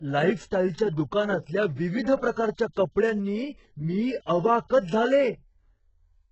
लाईफस्टाईलच्या दुकानातल्या विविध प्रकारच्या कपड्यांनी मी अवाकच झाले!